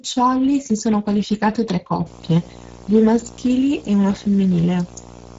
volley si sono qualificate tre coppie, due maschili e una femminile.